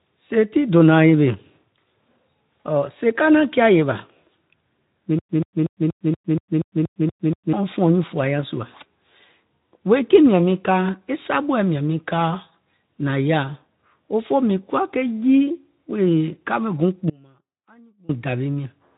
Sèè tii dònȧȧŋ yèwè, sèè ka naàŋ kià yèwȧ, mìŋ anyuùŋ fùȧ nyaŋ sùȧ. Wèè kiìŋ mìȧŋ miŋ kaa? E saɓùɛ mìȧŋ miŋ kaa nȧŋ yaȧ, fòfoo mìŋ kuwa ke jii wèè ka weè guùŋ kpùùmȧŋ dȧwiim nyȧŋ,